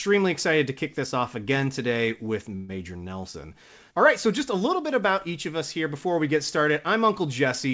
extremely excited to kick this off again today with Major Nelson. All right, so just a little bit about each of us here before we get started. I'm Uncle Jessy.